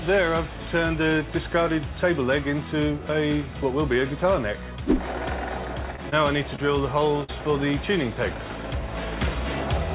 there I've turned a discarded table leg into a, what will be a guitar neck. Now I need to drill the holes for the tuning pegs.